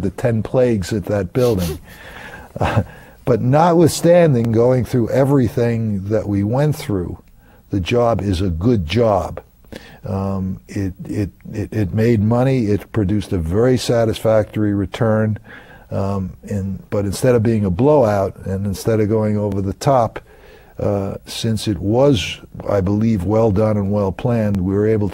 the 10 plagues at that building. uh, but notwithstanding going through everything that we went through, the job is a good job. Um, it, it, it, it, made money, it produced a very satisfactory return. Um, and, but instead of being a blowout and instead of going over the top, uh, since it was, I believe, well done and well planned, we were able